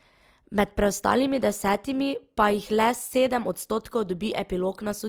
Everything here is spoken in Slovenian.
Med preostalimi desetimi pa jih le sedem odstotkov dobi epilog na